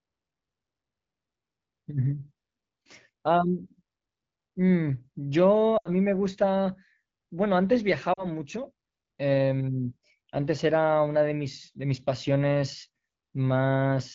Ujú. Am, Mm, yo, mí me gusta, bueno, antes viajaba mucho, em, antes era una de mis, de mis pasiones más,